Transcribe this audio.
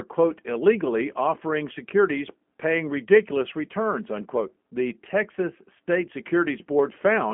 quote, illegally offering securities paying ridiculous returns, unquote. The Texas State Securities Board found